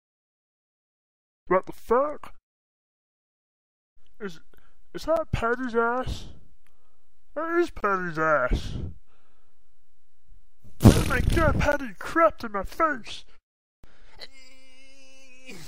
What the fuck? Is is that Paddy's ass? Where's Paddy's ass? Oh my god, Paddy crapped in my face!